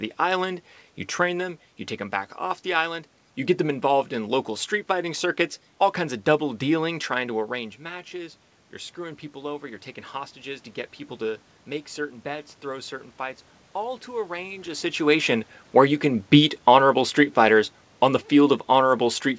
the island, you train them, you take them back off the island, you get them involved in local street fighting circuits, all kinds of double dealing, trying to arrange matches. You're screwing people over, you're taking hostages to get people to make certain bets, throw certain fights, all to arrange a situation where you can beat honorable street fighters on the field of honorable street fighting